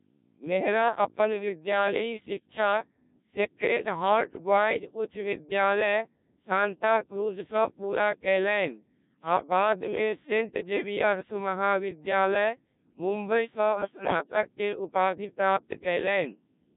मेहरा अपन विद्यालयी शिक्षा सेक्रेड हार्ट बॉयज़ उच्च विद्यालय, सान्ताक्रूज़सँ पूरा कयलनि, आ बादमे सेण्ट जेवियर्स महाविद्यालय, मुम्बइसँ स्नातक केर उपाधि प्राप्त कयलनि।